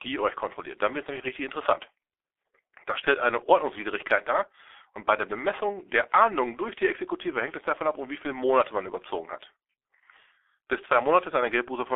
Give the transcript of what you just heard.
die euch kontrolliert. Dann wird es nämlich richtig interessant. Das stellt eine Ordnungswidrigkeit dar und bei der Bemessung der Ahndung durch die Exekutive hängt es davon ab, um wie viele Monate man überzogen hat. Bis zwei Monate ist eine Geldbuße von